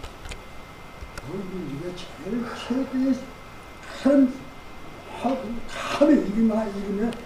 우리 민족의 제일 최대의 큰 감히 이름에 이름에